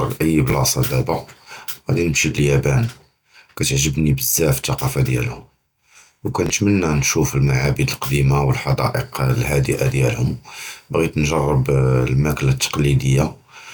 לְאַיּ בְּלָאסָה דַּאבָּא, غָאדִי נִמְשִי לְיַאפָּאן, כַּתַּעְגְּבּנִי בְּזַבַּא אֶל-תַּקַּאפָה דִיָּאלְהוּם, וְכַּנְתַמַנָּא נִשּׁוּף אֶל-מַעַבַּד אֶל-קַדִימִין וְאֶל-חֻדַּאקּ אֶל-הַדּוּء דִיָּאלְהוּם, בְּחַאיט נִגְרַבּ אֶל-מַאקּוּלָה אֶל-תַּקְלִידִיָּה,